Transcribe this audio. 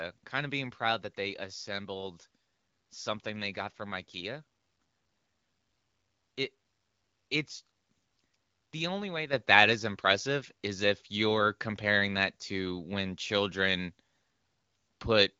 kind of being proud that they assembled something they got from IKEA. It it's the only way that that is impressive is if you're comparing that to when children put